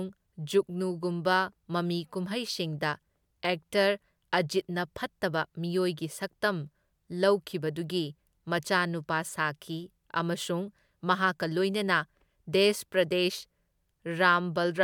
ꯖꯨꯒꯅꯨꯒꯨꯝꯕ ꯃꯃꯤꯀꯨꯃꯩꯁꯤꯡꯗ ꯑꯦꯛꯇꯔ ꯑꯖꯤꯠꯅ ꯐꯠꯇꯕ ꯃꯤꯑꯣꯢꯒꯤ ꯁꯛꯇꯝ ꯂꯧꯈꯤꯕꯗꯨꯒꯤ ꯃꯆꯥꯅꯨꯄꯥ ꯁꯥꯈꯤ ꯑꯃꯁꯨꯡ ꯃꯍꯥꯛꯀ ꯂꯣꯢꯅꯅ ꯗꯦꯁ ꯄꯔꯗꯦꯁ, ꯔꯥꯝ ꯕꯜꯔꯥꯝ